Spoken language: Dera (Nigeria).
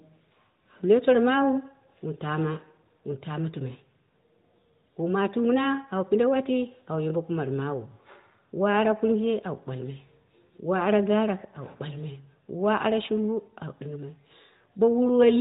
loi toro mawu, wun tama, wun ta mɨti mai, bou maɨɨ wu mɨna au pinde wati an yabe kurnar mawu, wa ara kurje au ɓwalmai, wo ara garak, au ɓwal mai wa ara shirwo au ɗingɨmai bo wurwoi